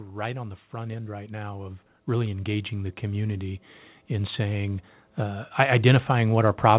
right on the front end right now of really engaging the community in saying, uh, identifying what our problems are.